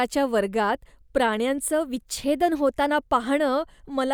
वर्गात प्राण्यांचं विच्छेदन होताना पाहणं मला